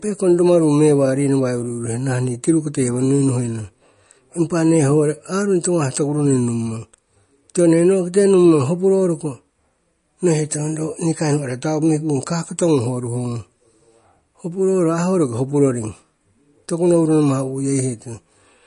pekong rumaru mewa rinawai urui uruherong nahah ni tirukite yewo nuinuhenong. Impa nne hoyo arung tiwo ngawah toku runni nummong, tiko nne nokite nummong, hopuro roko nohitehetong ro ni kai nno no'ora tapumikung, kakoto ngung ho ruho ngung. Hopu roro ai ho roki hopuroring, toku nouru namah u'uyei hetong.